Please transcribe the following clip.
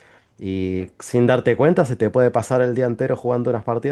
y sin darte cuenta se te puede pasar el día entero jugando unas partidas